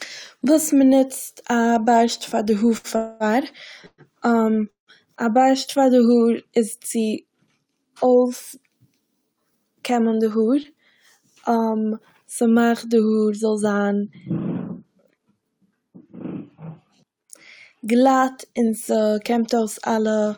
וואס מ'נוצט א בארשט פאר די האר פאר. א בארשט פאר די האר איז צו אויפקעמען די האר. ס'מאכט די האר זאל זיין גלאט, און ס'קעמט אויס אלע